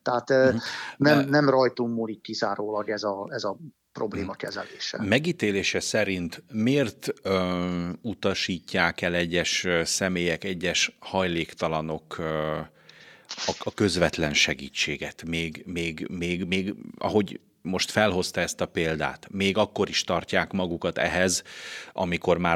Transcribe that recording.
Tehát mhm. nem, nem rajtunk múlik kizárólag ez a, ez a probléma mhm. kezelése. Megítélése szerint miért ö, utasítják el egyes személyek, egyes hajléktalanok ö, a, a közvetlen segítséget, még, még, még, még ahogy most felhozta ezt a példát, még akkor is tartják magukat ehhez, amikor már